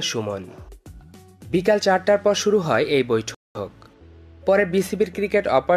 সুমন বিকাল চারটার পর শুরু হয় এই বৈঠক পরে বিসিবির ক্রিকেট